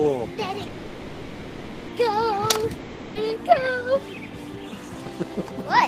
Let it go. it go. what?